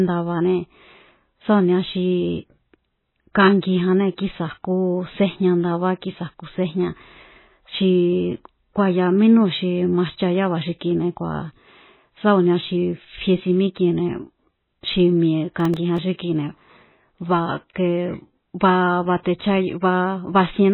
ndabanée̱, sá ku̱nia xi kangijannée̱ kísa̱ jku séjña ndábá kísa̱ jku séjña xi kuya̱a mínúu̱ xi majcha yába̱ xi kine̱ kua̱ sá ku̱nia xi fie si mík'ienne̱ xi mi̱e̱ kangiján xí kuine̱ ba ke batechá basien